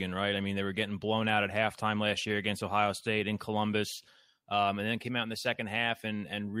right? I mean, they were getting blown out at halftime last year against Ohio State in Columbus, um, and then came out in the second half and and